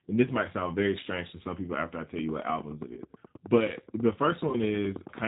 And this might sound very strange to some people after I tell you what albums it is. But the first one is Kanye